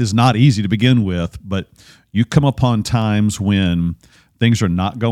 is not easy to begin with, but you come upon times when things are not